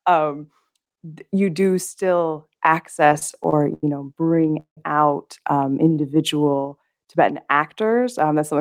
um, you do still access or, you know, bring out um, individual Tibetan actors. Um, that's something